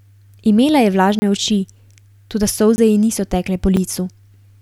Imela je vlažne oči, toda solze ji niso tekle po licu.